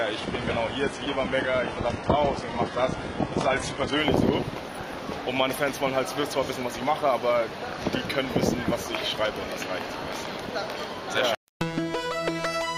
ich bin genau hier, jetzt hier beim Bäcker, ich verlasse das Haus, ich mache das. Das ist alles zu persönlich so. Und meine Fans wollen halt zwar wissen, was ich mache, aber die können wissen, was ich schreibe und das reicht. Sehr ja. schön.